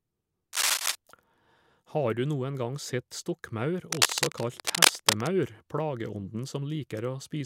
Har du noen gang sett stokkmaur, også kalt hestemaur , plageånden som liker å spise